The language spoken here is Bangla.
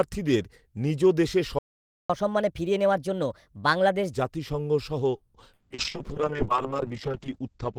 শরণার্থীদের নিজ দেশে সসম্মানে ফিরিয়ে নেওয়ার জন্য বাংলাদেশ জাতিসংঘ সহ বিশ্বফোরামে বারবার বিষয়টি উত্থাপন